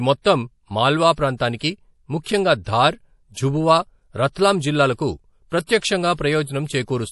మొత్తం మాల్వా ప్రాంతానికి, ముఖ్యంగా ధార్, ఝబువా రత్లాం జిల్లాలకు ప్రత్యక్షంగా ప్రయోజనం చేకూరుస్తుంది.